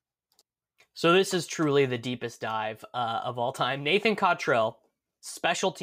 so this is truly the deepest dive uh, of all time. Nathan Cottrell, special